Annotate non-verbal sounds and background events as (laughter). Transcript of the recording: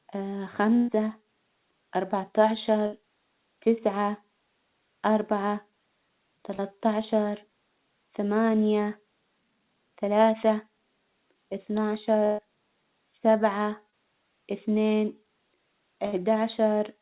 عشرة (hesitation) خمسة، أربعطعشر، تسعة، أربعة، تلتاشر، ثمانية، ثلاثة، اثنعشر، سبعة، اثنين، إحداشر